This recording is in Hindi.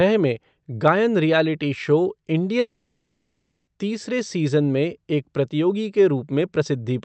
छः में गायन रियैलिटी शो 'इंडियन तीसरे सीज़न में एक प्रतियोगी के रूप में प्रसिद्धि